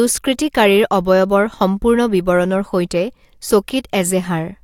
দুষ্কৃতিকাৰীৰ অৱয়ৱৰ সম্পূৰ্ণ বিৱৰনৰ সৈতে চকীত এজেহাৰ